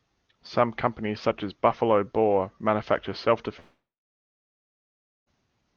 Some companies such as Buffalo Bore manufacture self-defense